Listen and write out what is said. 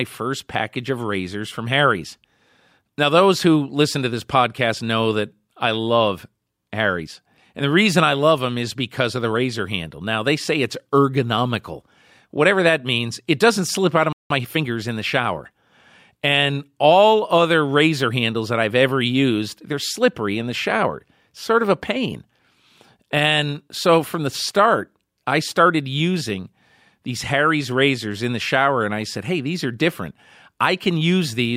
first package of razors from Harry's. Now, those who listen to this podcast know that I love Harry's. And the reason I love them is because of the razor handle. Now, they say it's ergonomical. Whatever that means, it doesn't slip out of my fingers in the shower. And all other razor handles that I've ever used, they're slippery in the shower. It's sort of a pain. And so from the start, I started using these Harry's razors in the shower and I said, hey, these are different. I can use these